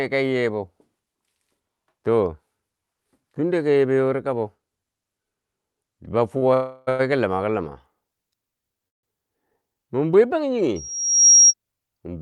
yi yebo to tunda kon yi yebeu, yori kabo, ba fuwa wi ki luma ki luma min bwe bangjinghe, min